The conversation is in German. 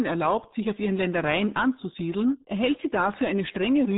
erlaubt, sich auf ihren Ländereien anzusiedeln, erhält sie dafür eine strenge